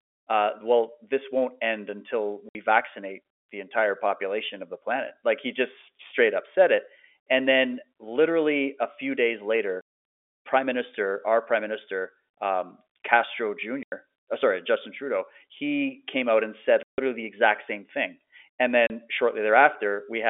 uh, "Well, this won't end until we vaccinate the entire population of the planet." Like he just straight up said it. And then, literally a few days later, Prime Minister, our Prime Minister, um, Castro Jr., uh, sorry, Justin Trudeau, he came out and said literally the exact same thing. And then shortly thereafter, we